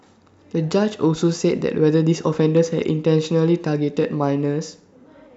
the judge also said that whether these offenders had intentionally targeted minors